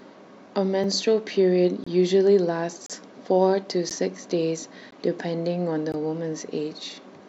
A menstrual period usually lasts four to six days depending on the woman's age